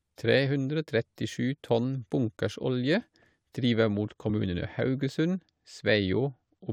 337 tonn bunkersolje driver mot kommunene Haugesund, Sveio